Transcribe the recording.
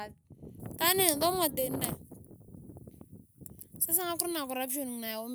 nisomat tani dae. sasa ngakiro na corruption nguna